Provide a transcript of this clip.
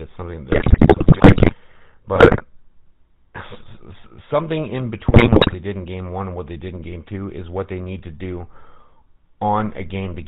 it's something that they're capable of doing. But something in between what they did in game one and what they did in game two is what they need to do on a game to